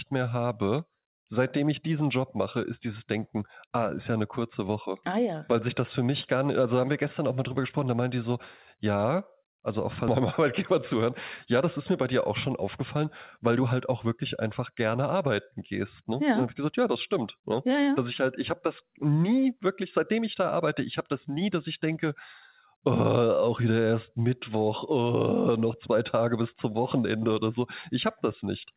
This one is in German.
mehr habe, seitdem ich diesen Job mache, ist dieses Denken, ah, ist ja eine kurze Woche. Ah ja. Weil sich das für mich gar nicht, also haben wir gestern auch mal drüber gesprochen, da meinen die so, ja, also auch falls meinem Arbeitgeber zuhören, ja, das ist mir bei dir auch schon aufgefallen, weil du halt auch wirklich einfach gerne arbeiten gehst. Ne? Ja. Und dann habe ich gesagt, ja, das stimmt. Ne? Ja, ja. Dass ich halt, ich habe das nie wirklich, seitdem ich da arbeite, ich habe das nie, dass ich denke, oh, auch wieder erst Mittwoch, oh, noch zwei Tage bis zum Wochenende oder so. Ich habe das nicht.